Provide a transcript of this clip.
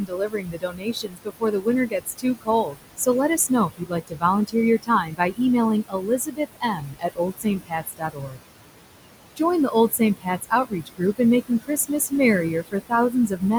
and delivering the donations before the winter gets too cold, so let us know if you'd like to volunteer your time by emailing elizabethm at oldstpats.org. Join the Old St. Pat's Outreach Group in making Christmas merrier for thousands of